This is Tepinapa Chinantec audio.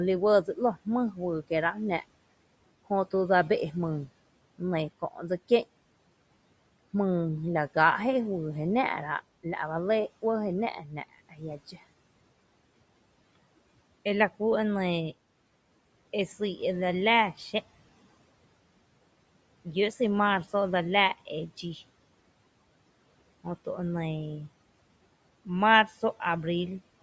mali ‘uɇɇ dse ´lo jmý juyy kie jnáa’, jötu dsa bé’ jmyy kö, nɇ kö’ dse kié’n jmyy la gáa’ jéeé juyy jé náá’rá’, la’ bá lɇ ‘uɇ je náa’ráa’ jná’ ajia’ dxo ela kú e nɇɇ e syy’ e dseli lⱥⱥ xé’n llǿǿ’ sý’ edseli lⱥⱥ xé’n llǿǿ’ syy’ marzo edse li lⱥⱥ edxii jötu e nɇɇ marzo, abril